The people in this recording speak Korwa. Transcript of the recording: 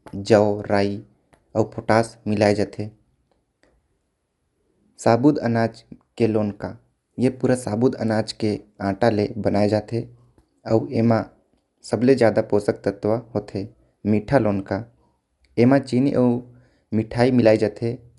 जो राई आऊ। पोट्स मिलाए जाते सबूत अनाज के लोनका ए पूरा सबूत। अनाज के आटा ले बनाए जाते आऊ एमा सबसे ज्यादा पोषक तत्व होते। मीठा लोनका एमा चीनी आऊ मिठाई मिलाए जाते।